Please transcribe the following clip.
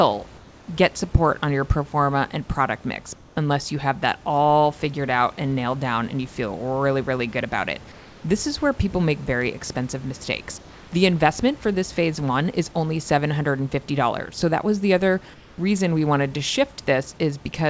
get support on your pro forma and product mix unless you have that all figured out and nailed down and you feel really, really good about it. This is where people make very expensive mistakes. The investment for this phase one is only $750. So that was the other reason we wanted to shift this, is because